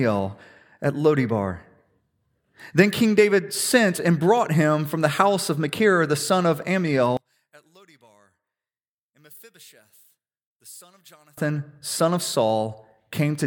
Amiel, at Lodibar. Then King David sent and brought him from the house of Machir, the son of Amiel, at Lodibar. And Mephibosheth, the son of Jonathan, son of Saul, came to